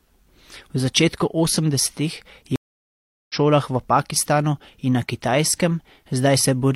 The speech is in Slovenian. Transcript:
V začetku osemdesetih je šolah v Pakistanu in na Kitajskem, zdaj se bori